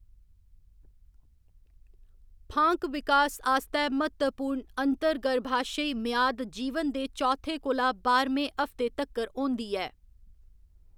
फांक विकास आस्तै म्हत्तवपूर्ण अंतर्गर्भाशयी म्याद जीवन दे चौथे कोला बाह्‌रमें हफ्ते तक्कर होंदी ऐ।